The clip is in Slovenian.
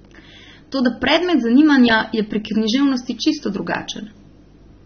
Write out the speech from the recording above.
Toda predmet zanimanja je pri književnosti čisto drugačen.